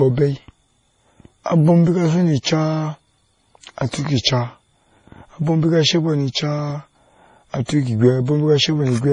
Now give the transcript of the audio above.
bɛ abom beka soni cha ke ukubu cha abom beka saibɔɔ nicha ke tukubu igawi atuku